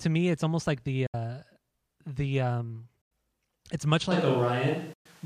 to me, it's almost like the uh, the um, it's much like Orion,